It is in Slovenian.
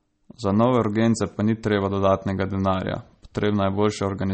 Za nove urgence pa ni treba dodatnega denarja, potrebna je boljša